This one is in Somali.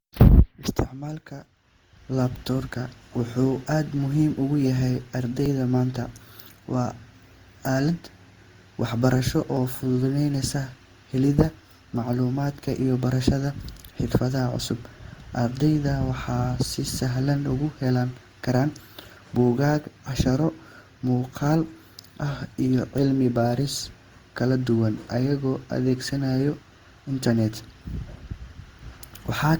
Isticmaalka kombiyuutarka wuxuu aad muhiim ugu yahay ardayda maanta. Waa aalad waxbarasho oo fududaynaysa helidda macluumaadka iyo barashada xirfadaha cusub. Ardayda waxay si sahlan uga heli karaan buugaag, casharro muuqaal ah, iyo cilmi baaris kala duwan iyagoo adeegsanaya internet. Waxa